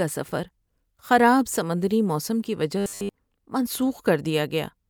کا سفر خراب سمندری موسم کی وجہ سے منسوخ کر دیا گیا،